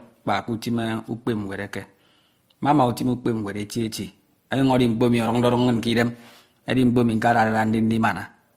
kpa ke utim ukpep eti eti, ọnyuñ edi mkpo emi oduñde duñ inñ ke idem edi mkpo emi nkedade da ndimana.